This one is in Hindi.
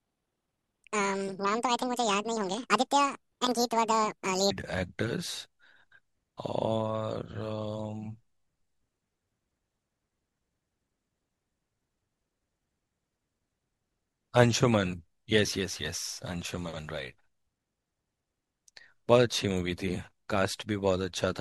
um, नाम तो आई थिंक मुझे याद नहीं होंगे Aditya and Geet were the lead actors और um, Anshuman yes yes yes Anshuman right बहुत अच्छी मूवी थी कास्ट भी बहुत अच्छा